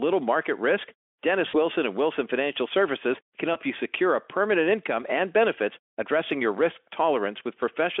little market risk? Dennis Wilson and Wilson Financial Services can help you secure a permanent income and benefits, addressing your risk tolerance with professional